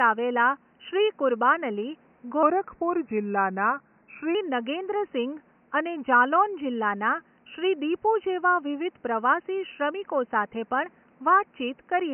આવેલા શ્રી કુરબાન અલી, ગોરખપુર જીલ્લાના શ્રી નગેન્દ્રસિંઘ અને જાલૌન જીલ્લાના શ્રી દીપુ જેવા વિવિધ પ્રવાસી શ્રમિકો સાથે પણ વાતચીત કરી